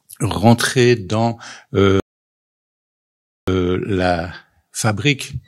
rentrer dans euh, la fabrique